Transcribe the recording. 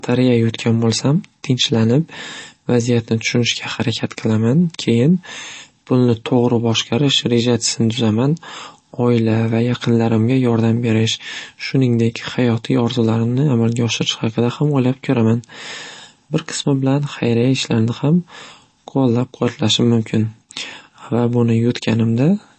lotareya yutgan bo'lsam tinchlanib vaziyatni tushunishga harakat qilaman keyin pulni to'g'ri boshqarish rejasini tuzaman oila va yaqinlarimga yordam berish shuningdek hayotiy orzularimni amalga oshirish haqida ham o'ylab ko'raman bir qismi bilan hayriya ishlarini ham qo'llab quvvatlashim mumkin va buni yutganimda